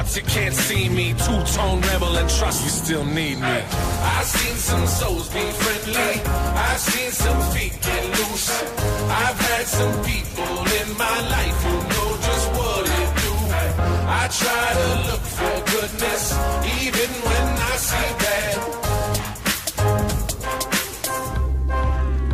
You can't see me. Two tone rebel and trust you still need me. I seen some souls be friendly. I seen some feet get loose. I've had some people in my life who know